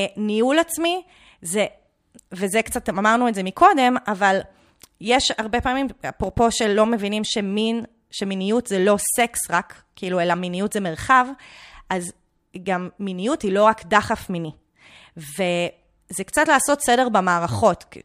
ניהול עצמי זה, וזה קצת, אמרנו את זה מקודם, אבל יש הרבה פעמים, אפרופו שלא מבינים שמין, שמיניות זה לא סקס רק, כאילו, אלא מיניות זה מרחב, אז גם מיניות היא לא רק דחף מיני. וזה קצת לעשות סדר במערכות.